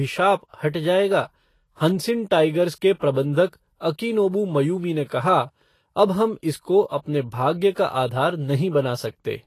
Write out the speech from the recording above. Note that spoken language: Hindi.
'अभिशाप' हट जाएगा, हंसिन टाइगर्स के प्रबंधक अकिनोबु मयूमी ने कहा, अब हम इस को अपने भाग्य का आधार नहीं बना सकते।